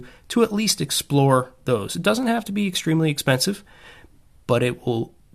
to at least explore those. It doesn't have to be extremely expensive, but it will